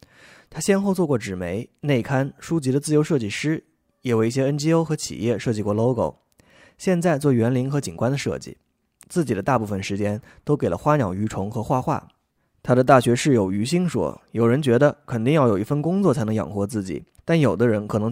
他先后做过纸媒、内刊、书籍的自由设计师，也为一些 NGO 和企业设计过 logo，现在做园林和景观的设计。自己的大部分时间都给了花鸟鱼虫和画画。他的大学室友于兴说：“有人觉得肯定要有一份工作才能养活自己，但有的人可能